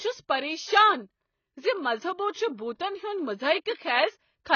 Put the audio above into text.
چھُس پریشان زِ مذہبو چھ بھوٗتن ہُند مضحکہ خیز